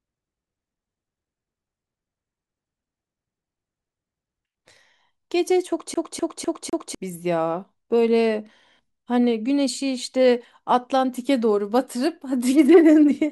Gece çok biz ya. Böyle hani güneşi işte Atlantik'e doğru batırıp hadi gidelim diye.